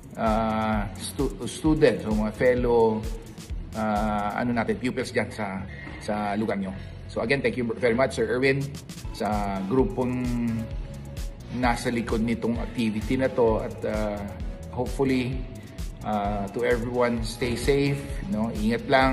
uh, stu- students o mga fellow uh, ano natin pupils diyan sa sa lugar niyo. So again, thank you very much Sir Erwin sa grupong nasa likod nitong activity na to at uh, hopefully uh, to everyone stay safe, no? Ingat lang.